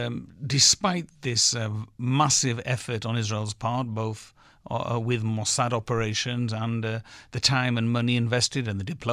um, despite this uh, massive effort on Israel's part, both uh, uh, with Mossad operations and uh, the time and money invested and the